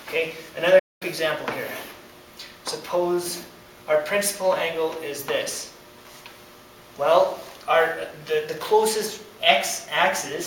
Okay. Another example here. Suppose our principal angle is this. Well, our the, the closest x-axis,